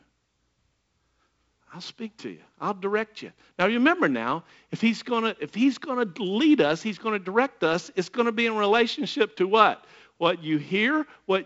I'll speak to you. I'll direct you. Now remember now, if he's gonna, if he's gonna lead us, he's gonna direct us, it's gonna be in relationship to what? What you hear, what